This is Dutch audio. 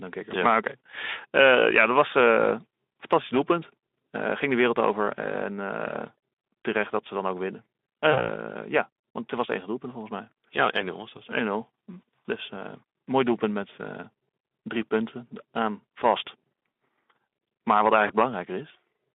dan kicker. Ja. Maar oké. ja, dat was een fantastisch doelpunt. ging de wereld over. En terecht dat ze dan ook winnen. ja, want het was één doelpunt volgens mij. Ja, 1-0 was dat. 1-0. Dus mooi doelpunt met drie punten aan vast. Maar wat eigenlijk belangrijker is,